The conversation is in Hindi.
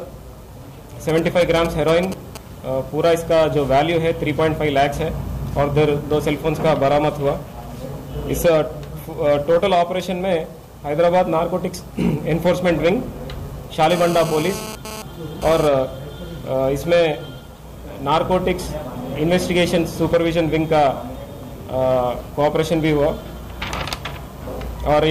75 ग्राम्स हेरोइन पूरा इसका जो वैल्यू है 3.5 लाख है और दो सेलफोन्स का बरामद हुआ इस टोटल ऑपरेशन में Hyderabad narcotics enforcement wing Shalibanda police और इसमें नारकोटिक्स इन्वेस्टिगेशन सुपरविजन विंग का कोऑपरेशन भी हुआ और